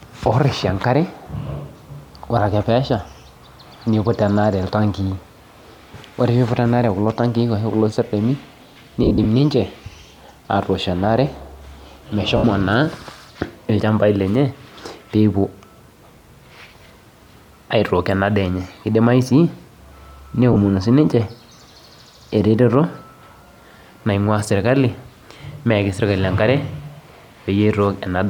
orish enkare ore ake peesha neiput enaare iltankii ore ake peesha neiput enaare kulo tankii newosh enaare meshomo naa ilchambai lenye peepuo aitook ena daa keidimayu sii neomonuneretoto tesrkali peitook ena